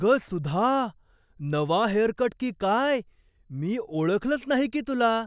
अगं सुधा, नवा हेअरकट की काय! मी ओळखलंच नाही की तुला!